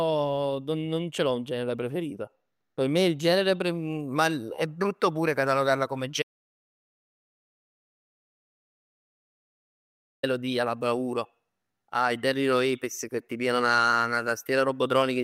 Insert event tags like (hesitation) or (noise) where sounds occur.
Però non non ce l'ho un genere preferito. P' me il genere pre (hesitation) ma è brutto pure catalogarla come genere melodie, alla bravura. Ai (unintelligible) Oasis che ti pigliano 'na tastiera robotronica 'e